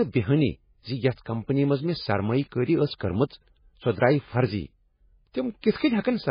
بیہانٕے ز یتھ کمپنی منز مےٚ سرمایہ کٲری ٲس کٔرمٕژ، سۄ درٛایہ فرضی۔ تم کتھ کٔنۍ ہیکن